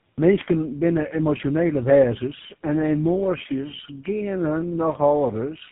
Minsken binne emosjonele wêzens en emoasjes geane nochal ris